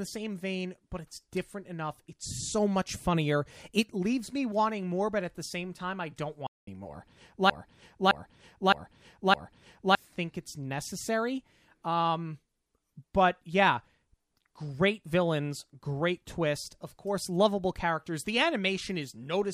the same vein, but it's different enough. It's so much funnier. It leaves me wanting more, but at the same time, I don't want any more. Like think it's necessary. Um, but yeah, great villains, great twist. Of course, lovable characters. The animation is noticeably